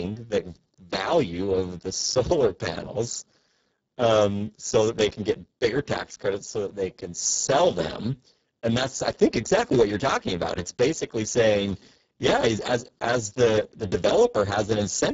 the value of the solar panels um, so that they can get bigger tax credits so that they can sell them. And that's, I think, exactly what you're talking about. It's basically saying, yeah, as as the the developer has an incentive